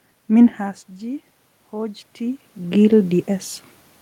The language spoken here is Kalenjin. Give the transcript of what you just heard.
Minhas G, Hodge T, Gill DS.